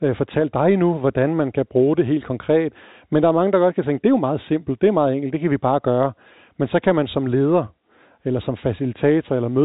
øh, fortalt dig nu, hvordan man kan bruge det helt konkret, men der er mange, der godt kan tænke, det er jo meget simpelt, det er meget enkelt, det kan vi bare gøre. Men så kan man som leder, eller som facilitator, eller